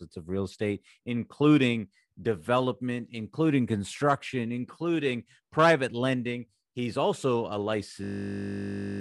of real estate, including development, including construction, including private lending. He's also a licensed